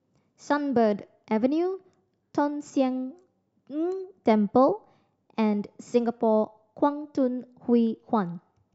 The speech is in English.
Sunbird Avenue Tong Sian Tng Temple and Singapore Kwangtung Hui Huan